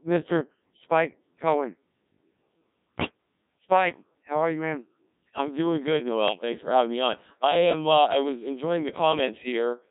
Mr. Spike Cohen. Spike, how are you, man? I'm doing good, Noel. Thanks for having me on. I am. Uh, I was enjoying the comments here,